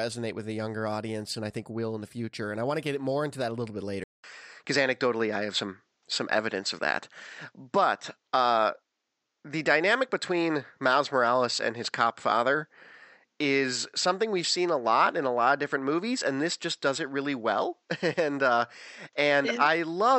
resonate with a younger audience, and I think will in the future. And I want to get more into that a little bit later because anecdotally, I have some some evidence of that. But uh, the dynamic between Miles Morales and his cop father is something we've seen a lot in a lot of different movies, and this just does it really well. and uh, and I love